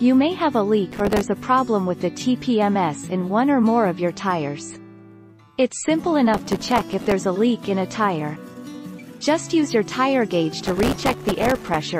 you may have a leak or there's a problem with the TPMS in one or more of your tires. It's simple enough to check if there's a leak in a tire. Just use your tire gauge to recheck the air pressure